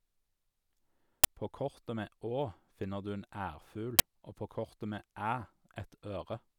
På kortet med Å, finner du en ærfugl, og på kortet med Æ et øre.